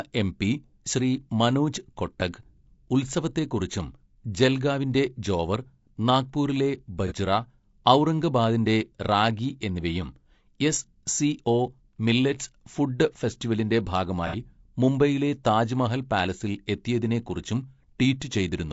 MP Shri Manoj Kotak ഉത്സവത്തെക്കുറിച്ചും ജൽഗാവിന്റെ jowar, നാഗ്പൂരിലെ bajra, ഔറംഗബാദിന്റെ ragi എന്നിവയും SCO millets food ഫെസ്റ്റിവലിന്റെ ഭാഗമായി മുംബൈയിലെ താജ്മഹൽ പാലസിൽ എത്തിയതിനെ കുറിച്ചും ട്വീറ്റ് ചെയ്തിരുന്നു.